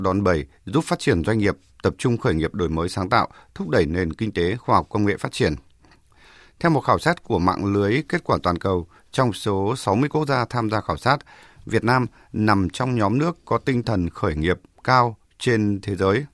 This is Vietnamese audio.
đòn bẩy giúp phát triển doanh nghiệp tập trung khởi nghiệp đổi mới sáng tạo, thúc đẩy nền kinh tế khoa học công nghệ phát triển. Theo một khảo sát của mạng lưới kết quả toàn cầu, trong số 60 quốc gia tham gia khảo sát, Việt Nam nằm trong nhóm nước có tinh thần khởi nghiệp cao trên thế giới.